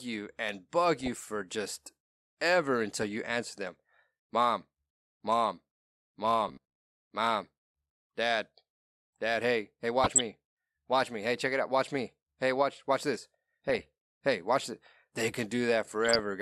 you and bug you for just ever until you answer them. Mom, mom, mom, mom, dad, dad, hey, hey, watch me. Watch me. Hey, check it out. Watch me. Hey, watch, watch this. Hey, hey, watch this. They can do that forever,